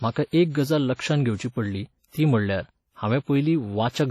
म्हाका एक गजाल लक्षांत घेवचीं पडली, ती म्हटल्यार, हांवें पयलीं वाचक